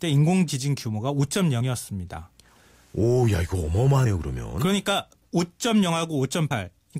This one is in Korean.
때 인공 지진 규모가 5.0이었습니다. 오, 야 이거 어마어마하네요, 그러면. 그러니까 5.0하고 5.8.